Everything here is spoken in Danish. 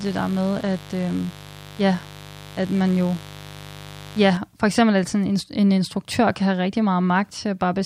det der med, at, øhm, ja, at man jo ja, for eksempel at sådan en, en instruktør kan have rigtig meget magt til at bare